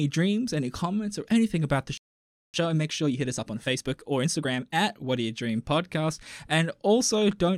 dreams, any comments, or anything about the show, make sure you hit us up on Facebook or Instagram at What Are You Dream Podcast. And also, don't